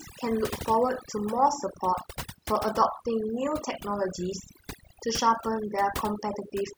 can look forward to more support for adopting new technologies to sharpen their competitive